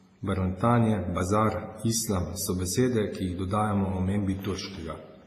Barantanje, bazar, islam so besede, ki jih dodajamo omembi turškega.